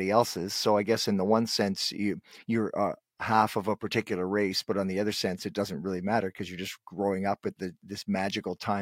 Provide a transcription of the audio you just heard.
else's. So I guess in the one sense, you you're uh, half of a particular race, but on the other sense, it doesn't really matter because you're just growing up at the, this magical time